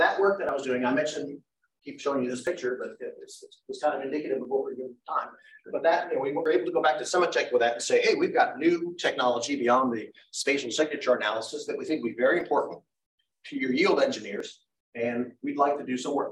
that work that I was doing, I mentioned, keep showing you this picture, but it's, it's kind of indicative of what we're doing at the time. But that, you know, we were able to go back to SEMATECH with that and say, hey, we've got new technology beyond the spatial signature analysis that we think would be very important to your yield engineers, and we'd like to do some work.